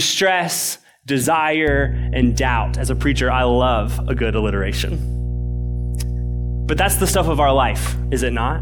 distress, desire, and doubt. As a preacher, I love a good alliteration. But that's the stuff of our life, is it not?